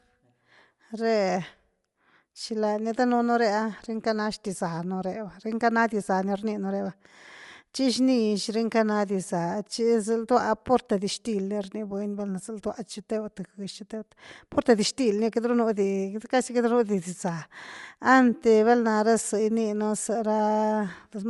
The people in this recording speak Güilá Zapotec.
Ree shilani danunu reea rinca na zhitixanu re va rinca na diza ni rninu reva chi shnishi rinca na dizxa chi zandua’a purte dixtil ni rnibuny valna si nduaa chuteu thy geedx chiteuth purte dizxil ni catru nudi cas quitru nu di diza anti val nare zi gyninu zi ra